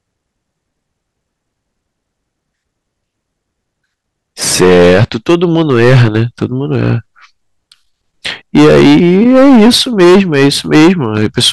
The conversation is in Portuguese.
certo, todo mundo erra, né? Todo mundo erra. E aí é isso mesmo, é isso mesmo. A pessoa